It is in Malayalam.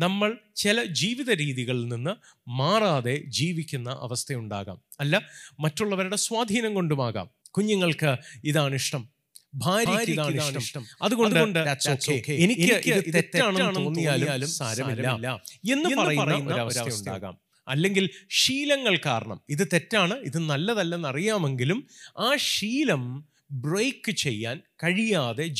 നമ്മൾ ചില ജീവിത രീതികളിൽ നിന്ന് മാറാതെ ജീവിക്കുന്ന അവസ്ഥയുണ്ടാകാം അല്ല മറ്റുള്ളവരുടെ സ്വാധീനം കൊണ്ടുമാകാം കുഞ്ഞുങ്ങൾക്ക് ഇതാണ് ഇഷ്ടം ഭാര്യയ്ക്ക് ഇതാണ് ഇഷ്ടം അതുകൊണ്ട് ദാറ്റ്സ് ഓക്കെ എനിക്ക് ഇത് തെറ്റാണെന്ന് തോന്നിയാലും സാരമില്ല എന്ന് പറയുന്ന ഒരവസ്ഥയുണ്ടാകാം അല്ലെങ്കിൽ ശീലങ്ങൾ കാരണം ഇത് തെറ്റാണ് ഇത് നല്ലതല്ലെന്ന് അറിയാമെങ്കിലും ആ ശീലം ബ്രേക്ക് ചെയ്യാൻ കഴിയാതെ